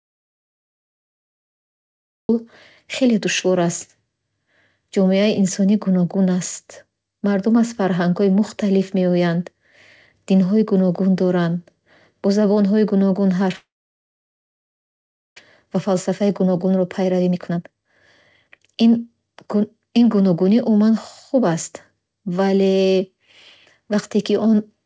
сулҳ хеле душвор аст. Ҷомеаи инсонӣ гуногун аст. Мардум аз фарҳангҳои мухталиф меоянд, динҳои гуногун доранд, бо забонҳои гуногун ҳарф ва фалсафаи гуногунро пайравӣ мекунанд. Ин гун- гуногунӣ умуман хуб аст, валее вақте ки он